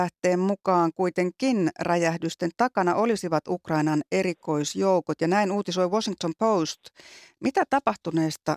mukaan kuitenkin räjähdysten takana olisivat Ukrainan erikoisjoukot ja näin uutisoi Washington Post. Mitä tapahtuneesta